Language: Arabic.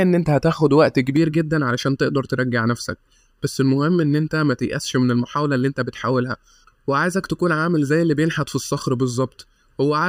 إن أنت هتاخد وقت كبير جدا علشان تقدر ترجع نفسك بس المهم إن أنت ما تيأسش من المحاولة اللي أنت بتحاولها وعايزك تكون عامل زي اللي بينحت في الصخر بالظبط هو